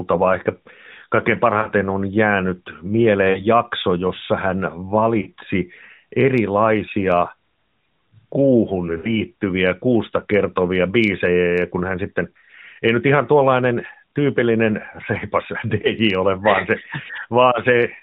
kuultavaa. Ehkä kaikkein parhaiten on jäänyt mieleen jakso, jossa hän valitsi erilaisia kuuhun liittyviä, kuusta kertovia biisejä, ja kun hän sitten, ei nyt ihan tuollainen tyypillinen reipas DJ ole, vaan se, vaan se